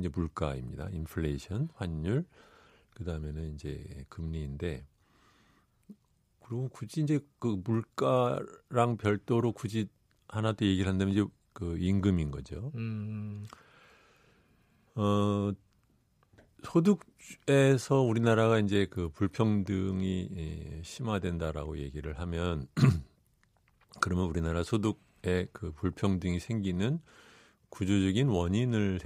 이제 물가입니다. 인플레이션, 환율, 그 다음에는 이제 금리인데 그리고 굳이 이제 그 물가랑 별도로 굳이 하나 더 얘기를 한다면 이제 그 임금인 거죠. 음. 어, 소득에서 우리나라가 이제 그 불평등이 예, 심화된다라고 얘기를 하면 그러면 우리나라 소득에 그 불평등이 생기는 구조적인 원인을